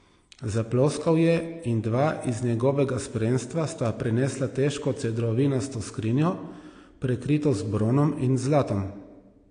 Zaploskal je in dva iz njegovega spremstva sta prinesla težko cedrovinasto skrinjo, prekrito z bronom in zlatom.